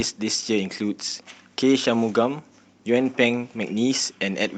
list this year includes K Shanmugam Yuen Peng McNeice and